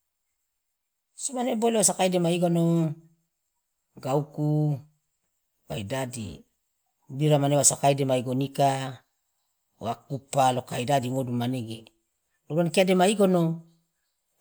so mane bole wo sakai dema igono gauku kai dadi bira mane wasakai dema igonika wa kupa lo kaidadi ngodumu manege duru ankia dema igono